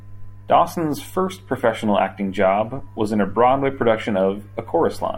Dawson's first professional acting job was in a Broadway production of "A Chorus Line".